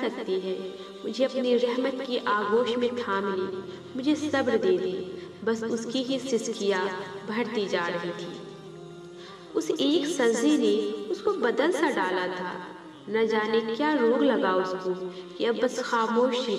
सकती है मुझे अपनी रहमत की आगोश में थाम ली मुझे सब्र दे दी बस उसकी ही सिसकियाँ भरती जा रही थी उस एक सर्जी ने उसको बदल सा डाला था न जाने क्या रोग लगा उसको कि अब बस खामोश ही